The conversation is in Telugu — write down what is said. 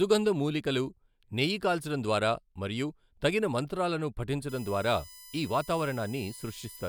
సుగంధ మూలికలు, నెయ్యి కాల్చడం ద్వారా మరియు తగిన మంత్రాలను పఠించడం ద్వారా ఈ వాతావరణాన్ని సృష్టిస్తారు.